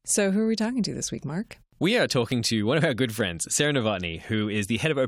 So, who are we talking to this week, Mark? We are talking to one of our good friends, Sarah Novotny, who is the head of